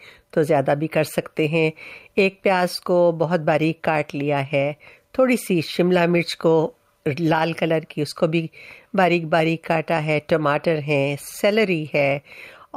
तो ज़्यादा भी कर सकते हैं एक प्याज को बहुत बारीक काट लिया है थोड़ी सी शिमला मिर्च को लाल कलर की उसको भी बारीक बारीक काटा है टमाटर हैं सेलरी है